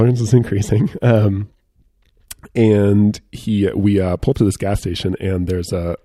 is increasing. Um, and he we uh, pull up to this gas station, and there's a